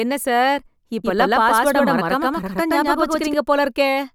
என்ன சார் இப்பல்லாம் பாஸ்வேர்டை மறக்காம கரெக்டா ஞாபகம் வச்சுக்கிறீங்க போல இருக்கே